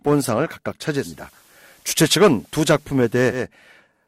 각본상을 각각 차지했습니다. 주최 측은 두 작품에 대해